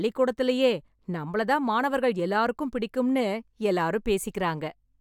பள்ளிகூடத்திலேயே நம்மள தான் மாணவர்கள் எல்லாருக்கும் பிடிக்கும்னு எல்லாரும் பேசிக்குறாங்க.